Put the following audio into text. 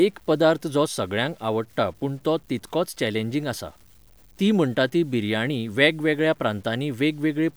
एक पदार्थ जो सगळ्यांक आवडटा पूण तो तितकोच चॅलेंजींग आसा. ती म्हणटा ती बिर्याणी वेगवेगळ्या प्रांतानी वेगवेगळे